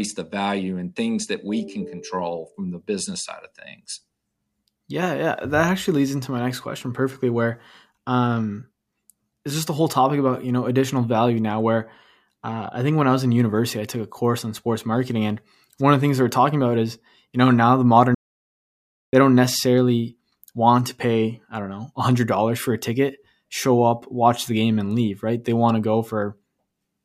the value and things that we can control from the business side of things yeah yeah that actually leads into my next question perfectly where um it's just the whole topic about you know additional value now where uh, i think when i was in university i took a course on sports marketing and one of the things they were talking about is you know now the modern they don't necessarily want to pay i don't know $100 for a ticket show up watch the game and leave right they want to go for